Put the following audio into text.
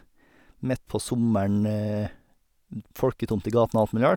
Midt på sommeren, folketomt i gatene, alt mulig